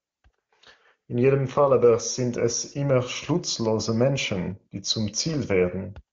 In jedem Fall aber sind es immer schutzlose Menschen, die zum Ziel werden.